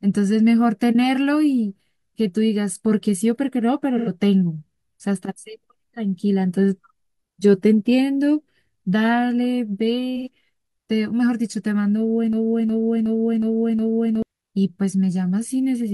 Entonces mejor tenerlo y que tú digas, porque sí o porque no, pero lo tengo. O sea, estar segura y tranquila. Entonces yo te entiendo, dale, ve, te, mejor dicho, te mando buenas y pues me llamas si necesitas